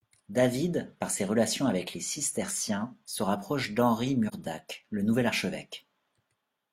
David, par ses relations avec les cisterciens, se rapproche d'Henri Murdac, le nouvel archevêque.